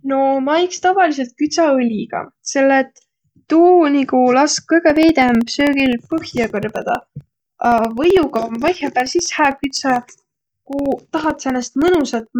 No ma iks tavalidsõlt küdsä õligaq, selle et uu nigu lask kõgõ veidemb söögil põhja kõrbõdaq- A võiuga om või-ollaq sis hää kütsäq, ku tahat säänest mõnusat